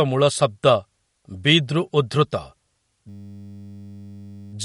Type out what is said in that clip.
ମୂଳଶବ୍ଦ ବିଦ୍‌ରୁ ଉଦ୍ଧୃତ